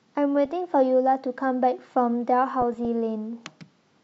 I Am waiting For Eulah to Come Back from Dalhousie Lane